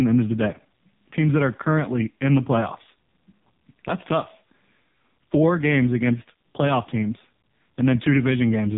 ended today teams that are currently in the playoffs. That's tough. Four games against playoff teams and then two division games